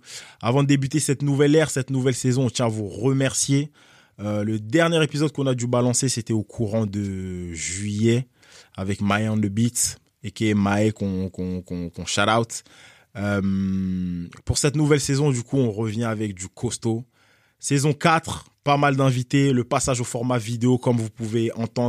Avant de débuter cette nouvelle ère, cette nouvelle saison, on tient à vous remercier. Euh, le dernier épisode qu'on a dû balancer, c'était au courant de juillet avec Mayan on the Beats et qui est Mae qu'on shout out. Euh, pour cette nouvelle saison, du coup, on revient avec du costaud. Saison 4, pas mal d'invités, le passage au format vidéo comme vous pouvez entendre